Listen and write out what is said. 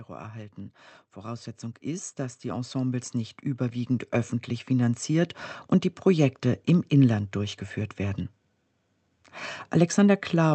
erhalten. Voraussetzung ist, dass die Ensembles nicht überwiegend öffentlich finanziert und die Projekte im Inland durchgeführt werden. Alexander Klar